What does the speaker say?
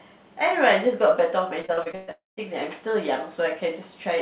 I don't know I just got better of myself because I think that I'm still young so I can just try